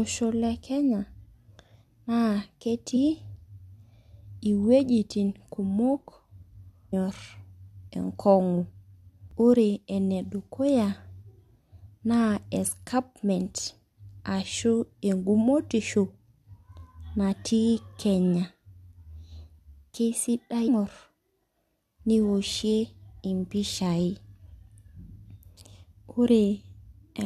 tolosho lekenya na ketii iwuejitin kumok nanyor enkongu ore enedukuya na escarpment ashu enkugutisho natii kenya kesidai teningor nioshie mpishai ore